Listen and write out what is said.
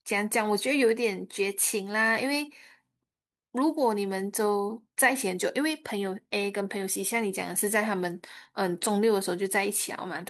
讲讲，我觉得有一点绝情啦，因为如果你们都在一起很久，因为朋友 A 跟朋友 C，像你讲的是在他们嗯中六的时候就在一起了嘛，对